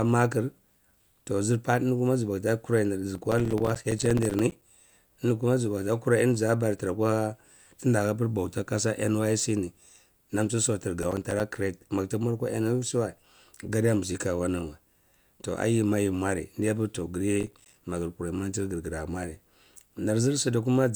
makhir toh zir pallu kuma zi kurai kakapir bwar hnd dirni eni kuma zibabta kurai zabara tira akwa… tinda hahgir bautan kasa nysc ni nam tisultir gawon tara create magita mer akwa nysc wa gada mizi agaya wanan weh toh ai yima yi mwarri ndya apir toh giryeh margir kurai matirgir giru mwarri. Nirzir sidi kuma